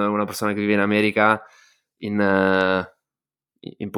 una persona che vive in America in, uh, in